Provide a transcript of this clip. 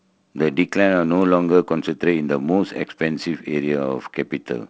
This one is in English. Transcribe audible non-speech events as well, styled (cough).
the decline are no longer (unintelligible) in the most expensive area of capital